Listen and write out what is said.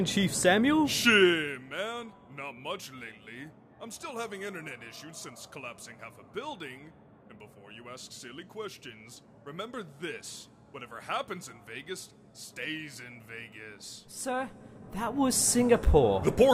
Chief Samuel? Shit, man, not much lately. I'm still having internet issues since collapsing half a building, before you ask silly questions. Remember this whatever happens in Vegas stays in Vegas. Sir, that was Singapore. The poor